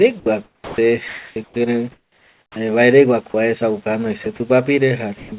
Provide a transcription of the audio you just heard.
ipuere